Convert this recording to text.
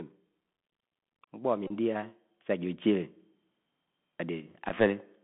ṇkpo ami ndíáh́a sá éjo áchélé áḍe. afele,